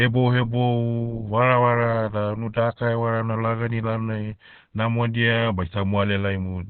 hebohebou, varavara, da unu daka evara na lagani lalonai. Namodia, baita moale laimu,